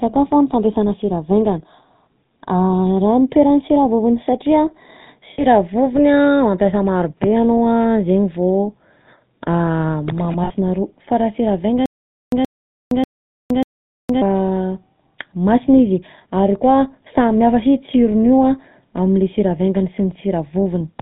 sakafo an ny fampiasana sira vaingany, raha amin'ny toeran'ny sira vovony satria an: sira vovony an mampiasa maro be anao an zegny vao mahamasina ro fa raha sira vaingana defa masina izy, ary koa an: samihafa si tsiron'io an amle sira vaingany sy ny sira vovony.